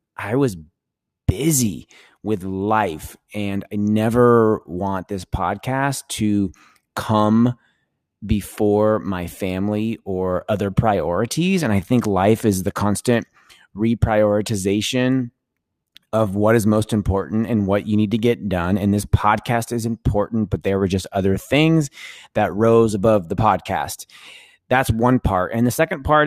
I was busy with life and I never want this podcast to come before my family or other priorities. And I think life is the constant reprioritization of what is most important and what you need to get done. And this podcast is important, but there were just other things that rose above the podcast. That's one part. And the second part